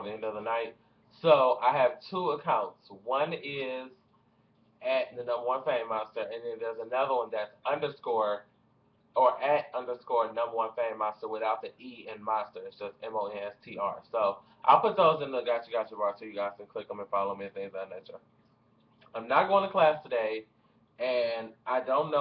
the end of the night. So I have two accounts. One is at the number one fame monster, and then there's another one that's underscore or at underscore number one fame monster without the E in monster. It's just M O N S T R. So I'll put those in the gotcha gotcha bar so you guys can click them and follow me and things of that nature. I'm not going to class today, and I don't